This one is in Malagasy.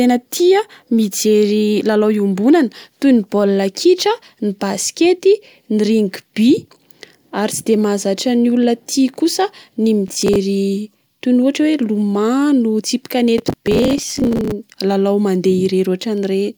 tena tia mijery lalao iombonana toy ny baolina kitra, ny basikety, ny ringby. Ary tsy dia maazatra ny olona aty kosa ny mijery toy ny ohatra hoe lomano, tsipy kanety be sy lalao mandeha irery ohatran'ireny.